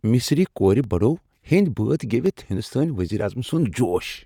مِصری كورِ بَڈوو ہیندی بٲتھ گیوِتھ ہنٛدوستٲنۍ وزیر اعظم سُنٛد جوش ۔